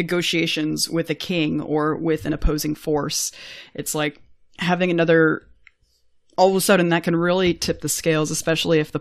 negotiations with a king or with an opposing force, it's like having another all of a sudden that can really tip the scales especially if the